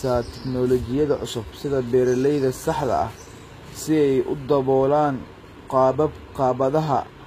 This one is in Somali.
tignoolajiyada cusub, sida beeralayda saxda ah, si ay u daboolaan caqabadaha